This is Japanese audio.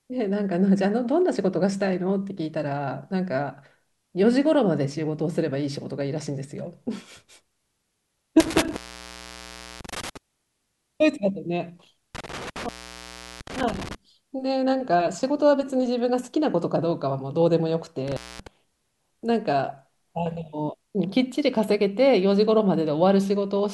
で、なんかな、じゃああの、どんな仕事がしたいのって聞いたら、なんか、4時頃まで仕事をすればいい仕事がいいらしいんですよ。ドイツだとね。で、なんか仕事は別に自分が好きなことかどうかはもうどうでもよくて、なんか、あの、きっちり稼げて4時頃までで終わる仕事を